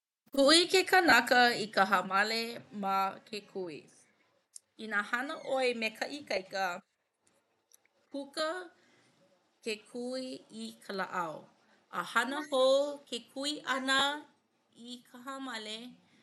Kuʻi ke kanaka i ka hāmale ma ke kui. Inā hana ʻoe me ka ikaika puka ke kui i ka lāʻau a hana hou ke kuʻi ʻana i ka hāmale